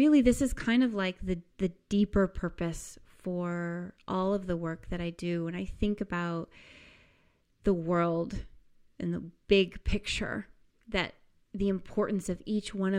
this is kind of like the the deeper purpose for all of the work that I do and I think about the world and the big picture that the importance of each one